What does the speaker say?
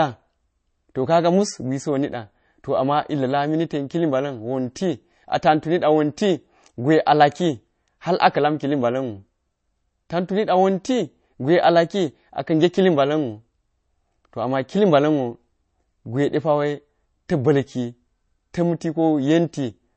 to ka̱ga̱ mus gwisiu niɗa, to amm nla lami ni ten kili balan wonti ata̱ntu niɗa wonti gwai a laki har aka̱ lamla balanwo, ta̱ntu nida wonti, gwai a lak aka ge kili balanwu, to amma kili balanwo gwa̱iɗepa̱wa̱i ta̱ ba̱lki tamti ko yenti